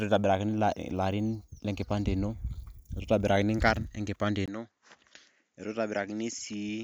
itobirakini ilarin lenkipande ino, itu itobirakini nkarn enkipande ino, itu itobirakini sii